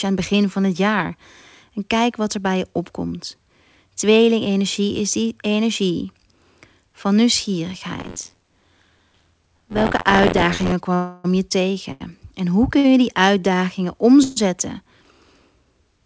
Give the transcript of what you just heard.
je aan het begin van het jaar? En kijk wat er bij je opkomt. Tweelingenergie is die energie van nieuwsgierigheid. Welke uitdagingen kwam je tegen? En hoe kun je die uitdagingen omzetten